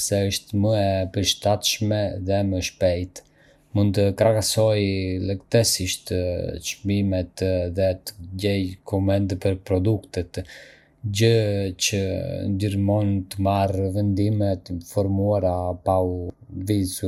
është më e përshtatshme dhe më e shpejtë. Mund të krahasoj lehtësisht çmimet dhe të gjej komente për produktet, gjë që më ndihmon të marr vendime të informuara pa u lëvizur.